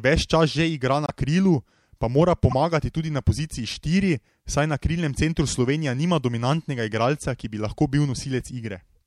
ves čas že igra krilu, pa mora pomagati tudi na poziciji štiri, saj na krilnem centru Slovenija nima dominantnega igralca, ki bi lahko bil nosilec igre.